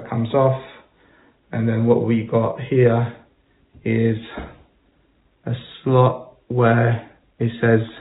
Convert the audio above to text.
comes off and then what we got here is a slot where it says